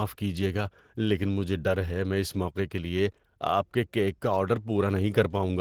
کیجیے گا لیکن مجھے ڈر ہے میں اس موقع کے لیے آپ کے کیک کا آرڈر پورا نہیں کر پاؤں